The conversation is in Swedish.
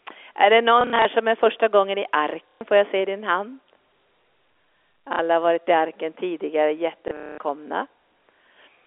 Är det någon här som är första gången i arken? Får jag se din hand? Alla har varit i arken tidigare, jättevälkomna.